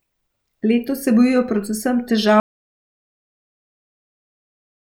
Letos se bojijo predvsem težav